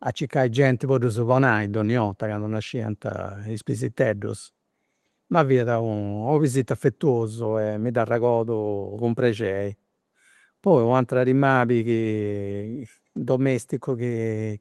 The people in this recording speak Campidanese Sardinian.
a circai genti po ddus donai donni' 'orta candu nasciant is pisiteddus, ma fiat u' pisittu affetuosu e mi dd'arregordu cun prexeri. Poi u' ateru animali chi, domesticu, chi